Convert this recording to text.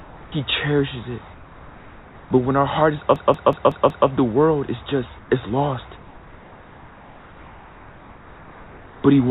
He cherishes it. But when our heart is of the world, it's just, it's lost. But He